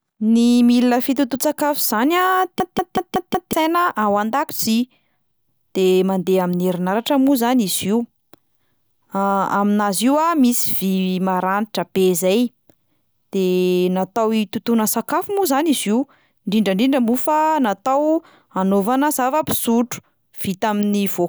Ny milina fitotoan-tsakafo zany a de ampiasaina ao an-dakozia, de mandeha amin'ny herinaratra moa zany izy io, aminazy io a misy vy maranitra be zay, de natao hitotoana sakafo moa zany izy io, indrindrandrindra moa fa natao hanaovana zava-pisotro vita amin'ny